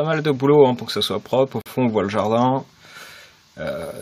mal de boulot hein, pour que ça soit propre, au fond on voit le jardin. Euh,